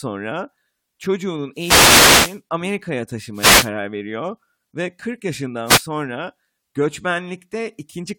sonra çocuğunun eğitimi için Amerika'ya taşımaya karar veriyor ve 40 yaşından sonra göçmenlikte ikinci